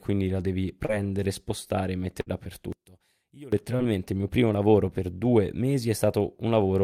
quindi la devi prendere, spostare e mettere dappertutto. Io letteralmente il mio primo lavoro per due mesi è stato un lavoro